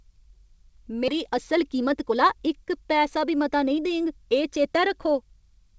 में दी असल कीमत कोला इक पैसा बी मता नेईं देङ! एह् चेतै रक्खो!